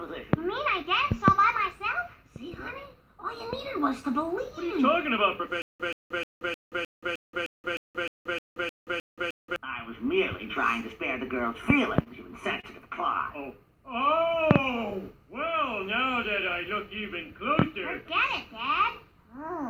position. You mean I danced all by myself? See, honey? All you needed was to believe. What are you talking about, Professor I was merely trying to spare the girl's feelings, you insensitive clod. Oh. Oh! Well, now that I look even closer... Forget it, Dad. Oh,